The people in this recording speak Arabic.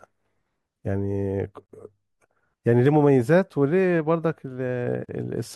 يعني يعني ليه مميزات وليه برضك ال- ال-